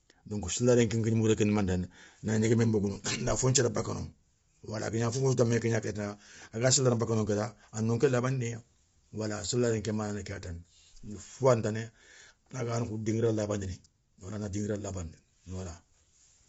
donc séladé nké ŋouré ni mané tani na néguémé nbogou noŋa na fon thiéla baka noŋa. wala aga gna fofou sou danbé gna kéta angana séla baka no kéta ano nké labandiniya. wala séladé nké mana ni kéya tane fo yani tani, ani dinguira labandini na dinguira labandi wala.